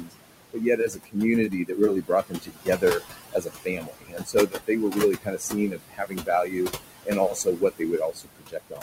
but yet as a community that really brought them together as a family. And so that they were really kind of seen of having value and also what they would also project